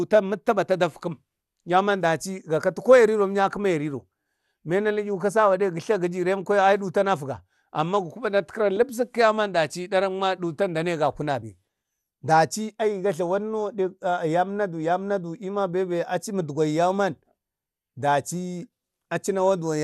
ditan mukka bata dafkim yauman daci da kati ko ya reron ya kema yariro ben elwiyu se gade gujla za kiji ren kwaya ai ditan afga, amma gu kubu adat kera lipsikka yauman daci daren ma dutan ma dane gaku nabe daci ai gajlawanno yamnadu yamnadu to ema beabe aci mutgwayi yauman daci aci nawa duwan